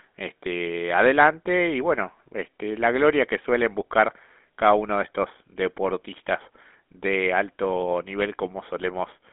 este, adelante y bueno, este, la gloria que suelen buscar cada uno de estos deportistas de alto nivel como solemos